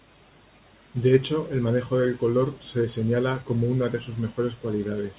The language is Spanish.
De hecho el manejo del color se señala como una de sus mejores cualidades.